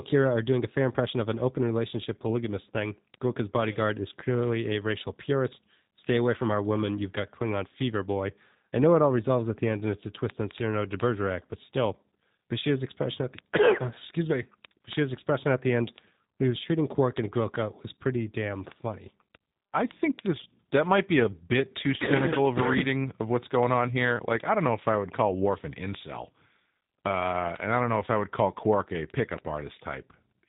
Kira are doing a fair impression of an open relationship polygamous thing. Gorka's bodyguard is clearly a racial purist. Stay away from our women, you've got Klingon fever, boy. I know it all resolves at the end and it's a twist on Cyrano de Bergerac, but still. Bashir's expression at the excuse me. Bashir's expression at the end when he was treating Quark and Grilka was pretty damn funny. I think this that might be a bit too cynical of a reading of what's going on here. Like, I don't know if I would call Worf an incel, uh, and I don't know if I would call Quark a pickup artist type.